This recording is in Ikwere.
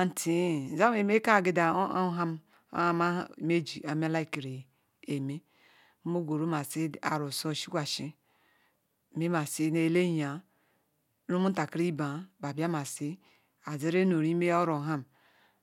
meti nza meme ke agida ohoham oha ne jiga ma hikere eme omogweru ma si arshie shikwa si me monsi eley eyi ruma ta kiri ibea babia mesi aziri nu oro ha